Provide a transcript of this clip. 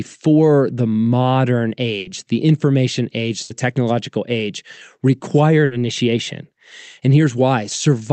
before the modern age, the information age, the technological age, required initiation. And here's why survival